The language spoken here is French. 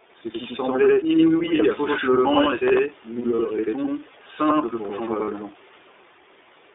Ce qui semblait inouï à Fauchelevent était, nous le répétons, simple pour Jean Valjean.